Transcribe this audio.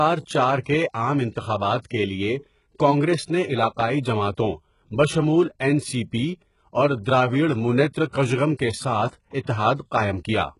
ہزار چار کے عام انتخابات کے لیے، کانگریس نے علاقائی جماعتوں بشمول این سی پی اور دراوڑ منیترا کژگم کے ساتھ اتحاد قائم کیا۔